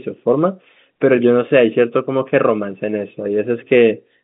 su forma, pero yo no sé, hay cierto como que romance en eso. Hay veces que